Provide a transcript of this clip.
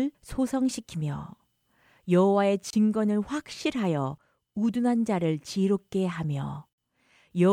소성시키며 여호와의 증거를 확실하여 우둔한 자를 지롭게 하며